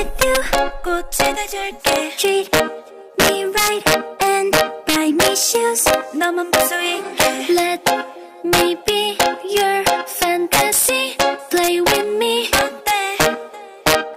you 꽃에다 줄게 Treat me right and buy me shoes 너만 Let me be your fantasy Play with me